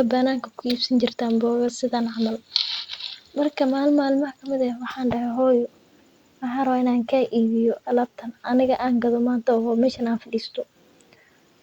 anboga ku ibsaneyse bananka aniga aya dahe hooyo ken aniga aya kuibinaya malinka wan